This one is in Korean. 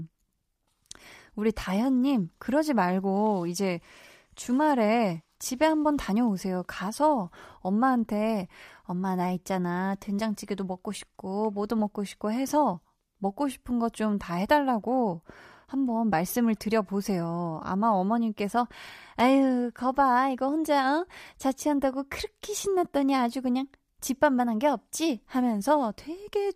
우리 다현님, 그러지 말고, 이제 주말에 집에 한번 다녀오세요. 가서 엄마한테, 엄마 나 있잖아. 된장찌개도 먹고 싶고, 뭐도 먹고 싶고 해서 먹고 싶은 것 좀 다 해달라고 한번 말씀을 드려보세요. 아마 어머님께서, 아유, 거봐, 이거 혼자, 어? 자취한다고 그렇게 신났더니 아주 그냥 집밥만 한 게 없지? 하면서 되게